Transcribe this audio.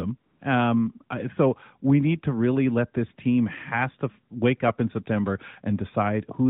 them. Um, so we need to really let this team has to f- wake up in September and decide who